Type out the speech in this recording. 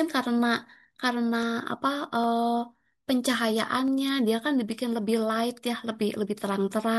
karena karena apa eh, pencahayaannya dia kan dibikin lebih light ya, lebih lebih terang-terang